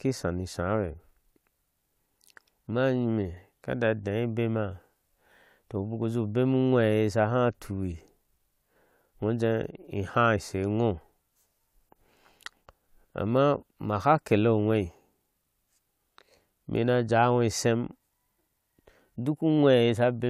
kishni shaá bee amai inyine kada dai bena to. baku jɛɛ ju benu uŋwe eye ashiha tui toh iŋo ujee ihááh ishi eŋo. amma umaka akete oŋwɛi ime ina jawi inŋo isem, duk i un. we eye sha